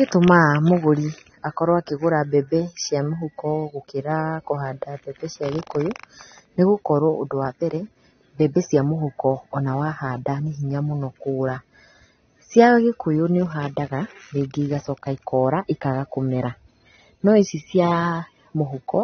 gĩtũmaga mũgũri akorwo akĩgũra mbembe cia mũhuko gũkĩra kũhanda mbembe cia gĩkũyũ, nĩ gũkorwo ũndũ wa mbere, mbembe cia mũhuko ona wahanda nĩ hinya mũno kũra. Cia gĩkũyũ nĩ ũhandaga rĩngĩ igacoka ikora ikaga kũmera, no ici cia mũhuko,